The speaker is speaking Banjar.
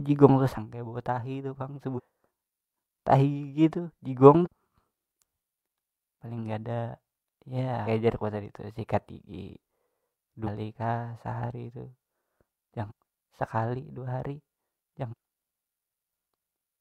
jigong tuh nang kaya bebau tahi tu pang tahi tuh jigong paling kada ya kaya jar ku tadi tuh sikat gigi kali kah sehari tuh jangan sekali dua hari